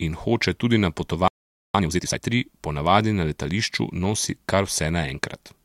in hoče tudi na potovanje vzeti vsaj tri, ponavadi na letališču nosi kar vse naenkrat.